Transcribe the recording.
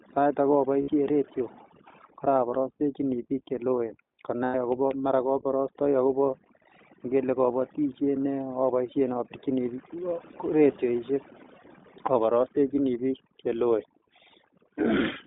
sait age iboishen radio Koraa oborostechinii bik cheloen konai akobo mara koborostoi akobo ngele koboishet nee oboishen obirchinii ak radioishek oborostechinii bik cheloen.